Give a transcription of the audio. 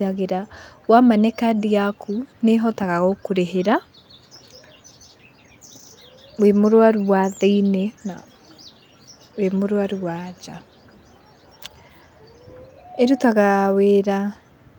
mahũthagĩra. Wa mane kandi yaku, nĩ ĩhotaga gũkũrĩhĩra, wĩ mũrwaru wa thĩinĩ, na wĩ mũrwaru wa nja. ĩrutaga wĩra